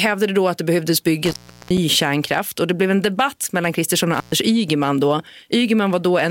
hävdade då att det behövdes byggas ny kärnkraft. Och det blev en debatt mellan Kristersson och Anders Ygeman. Då. Ygeman var då